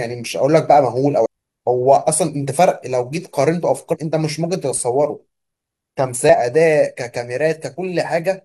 يعني مش هقول لك بقى مهول او هو اصلا انت فرق لو جيت قارنته او فكرت انت مش ممكن تتصوره كمساحه كاداء ككاميرات ككل حاجه